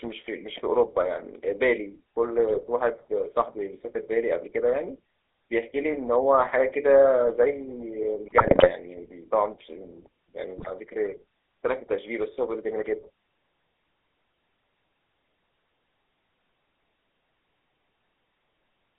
مش في مش في أوروبا يعني بالي كل واحد صاحبي سافر بالي قبل كده يعني بيحكي لي إن هو حاجة كده زي الجنة يعني بي- طبعا مش يعني مع ذكر اختلاف التشبيه بس هو بيقول جميلة جدا